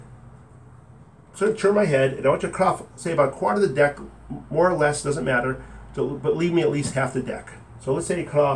So I turn my head, and I want you to cough, say about a quarter of the deck, more or less, doesn't matter, to, but leave me at least half the deck. So let's say you cut off